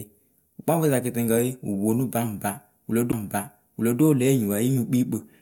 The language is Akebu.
wɨkpakpǝ sa kɨtɨŋkǝ we wɨ ponu baŋba wɨlo ɖo le enyipǝ yemɨ kpikpɨ